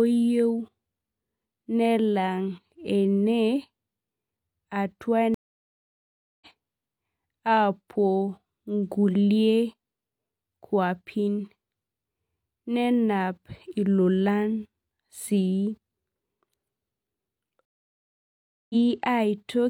loyieu nelang ename atua apuo nkulie keapi nenap lolan sii aitoki